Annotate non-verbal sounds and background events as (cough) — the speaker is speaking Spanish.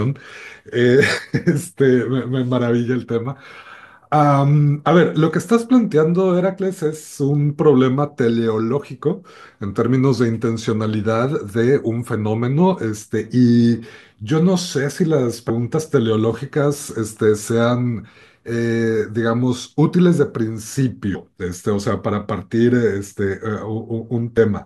Eh, (laughs) este, me, me maravilla el tema. Am, a ver, lo que estás planteando, Heracles, es un problema teleológico en términos de intencionalidad de un fenómeno, este, y yo no sé si las preguntas teleológicas, este, sean, eh, digamos, útiles de principio, este, o sea, para partir, este, eh, u- u- un tema.